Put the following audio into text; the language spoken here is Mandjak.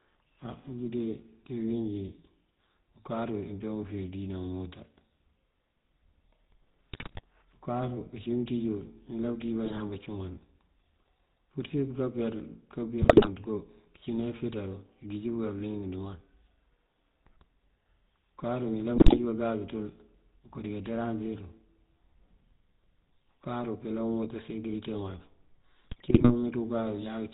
Á njí de ţí uwín njí ukáaru wí mëmpee wuŋ pëfíir dí ná umoota. Ukáaru ucí mënţíj wul mëyëlan pëţíj bañaan bacumal, mëmpurësir pëká pëyá ţëloŋ ţëko këcína ifeţaru këgij bukal bëliyëng ndëmaŋ. Ukáaru mëyëlan pëgij bagas ţul kodí kaderansiru. Ukáaru peelan umoota sekirite mak, mëncí dí bameeţú ukáaru jáţa